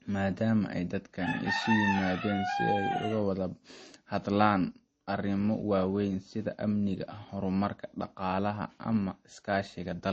madama dadk iskuguyimadeen si ay uguwalahadlan ariima waweeyn sitha aminka hormarka daqalaha amah iskashika